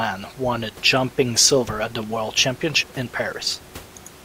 won a jumping silver at the World Championships in Paris.